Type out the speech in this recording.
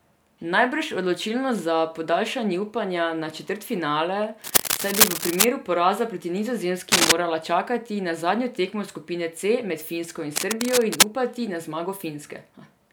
Najbrž odločilno za podaljšanje upanja na četrtfinale, saj bi v primeru poraza proti Nizozemski morala čakati na zadnjo tekmo skupine C med Finsko in Srbijo in upati na zmago Finske.